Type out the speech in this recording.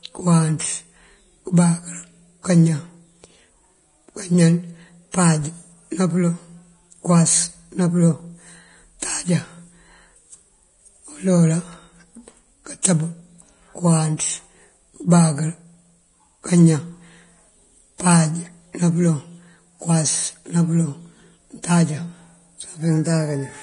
kёwáanţ, kёbáakёr, kañan, páaj ná pёloŋ, kёwas ná pёloŋ, untáajá, uloolan, kёtёb, kёwáanţ, kёbáakёr, kañan, páaj ná pёloŋ, kёwas ná pёloŋ, untáajá, yunk áa kañan.